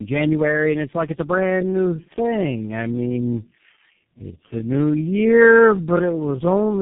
January, and it's like it's a brand new thing. I mean, it's a new year, but it was only